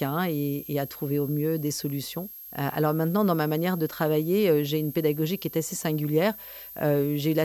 et à trouver au mieux des solutions euh, alors maintenant, dans ma manière de travailler, euh, j'ai une pédagogie qui est assez singulière. Euh, j'ai eu la